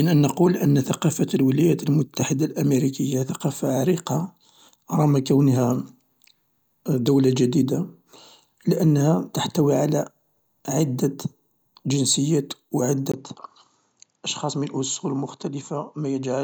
ان نقول ان ثقافة الولايات المتحدة الامريكية ثقافة عريقة رغم كونها دولة جديدة لأنها تحتوي على عدة جنسيات و عدة أشخاص من أصول مختلفة مايجعلها